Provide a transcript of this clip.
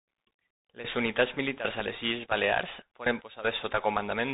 Les unitats militars a les Illes Balears foren posades sota comandament